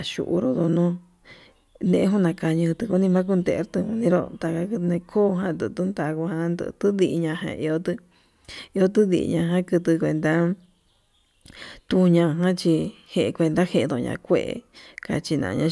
yaxhuu unru ndunu dejo nakaña yonii nakunde tukenro nda'a ndakunekun jan ndututan ndakuanduu tundiña je'e ihotu ihotu ndiña ñakutu kuenta tuñajan chi ñakuenta kenduña kue kachindaña